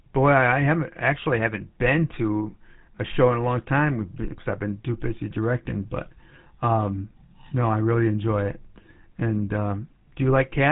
boy, I haven't actually haven't been to a show in a long time because I've been too busy directing. But um, no, I really enjoy it. And um, do you like